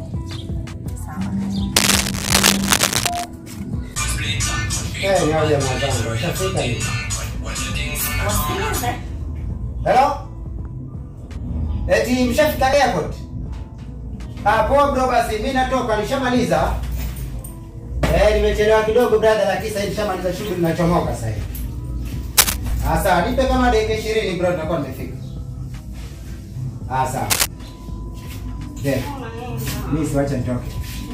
Sawa. hey, yale mwanzo. Tafika Hello? Eti mshafika airport? Ah, poa bro, basi mimi natoka, nishamaliza. Eh, nimechelewa kidogo brother, lakini sasa nishamaliza shughuli, ninachomoka sasa hivi. Asa, nipe kama dakika 20 bro, tutakuwa nimefika. Ah, Je, mimi siwacha nitoke.